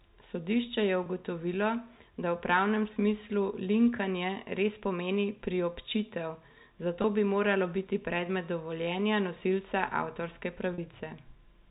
Sodišče je ugotovilo, da v pravnem smislu linkanje res pomeni priobčitev, zato bi moralo biti predmet dovoljenja nosilca avtorske pravice.